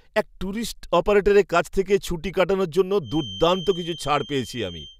এক ট্যুরিস্ট অপারেটারের কাছ থেকে ছুটি কাটানোর জন্য দুর্দান্ত কিছু ছাড় পেয়েছি আমি।